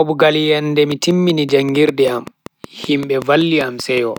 Mbobngal yende mi timmini jangirde am. Himbe valli am seyo